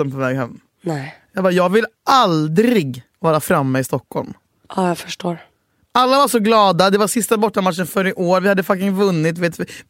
på väg hem? Nej. Jag bara, jag vill aldrig vara framme i Stockholm. Ja, jag förstår. Alla var så glada, det var sista bortamatchen för i år, vi hade fucking vunnit. Vet,